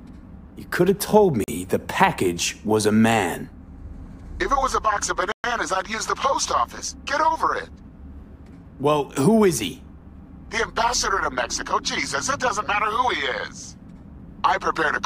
You could have told me the package was a man. If it was a box of bananas, I'd use the post office. Get over it. Well, who is he? The ambassador to Mexico. Jesus, it doesn't matter who he is. I prepared a